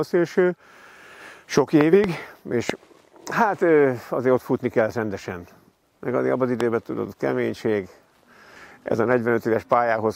balszélső, sok évig, és hát azért ott futni kell rendesen. Meg azért abban az időben tudod, keménység, ez a 45 éves pályához